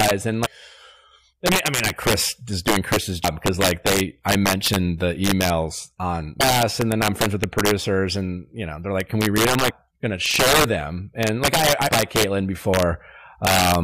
And I mean, I mean, I, Chris is doing Chris's job because like they, I mentioned the emails on podcast, and then I'm friends with the producers, and you know, they're like, "Can we read?" them? I'm like, not gonna share them," and like I, I by Kaitlyn before. Um,